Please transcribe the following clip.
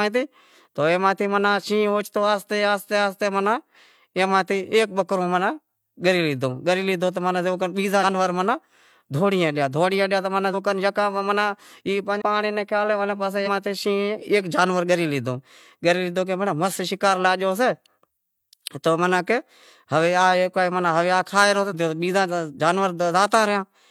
مہیں تھے تو اے شینہں اوچتو آہستے آہستے ایئں ماں تھی ہیک باکرو ماناں گری لیتو، گاری لیتو ماناں بیزا جانور ماناں دہوڑیئیں گیا، دہوڑی گیا تو جیوو کر یکا ماناں شینہں ہیک جانور گری لیتو، گری لیتو ماناں مس شکار لاگیو سے تو کھائے داھپیو بیزا جانور تو زاتا رہیا